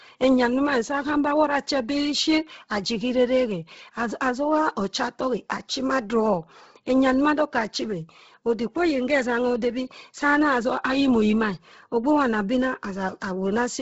Enya ndoma nse aham ba awoma che biishit aji ghii re rek e. Asoha ochatatok eh achi ma adọp. Enya ndoma adok khe achibhi e. adik kwo oyin ghe etengha ode bii sa ana sọrr ayimo yima e. agbe wani abina assa awona assi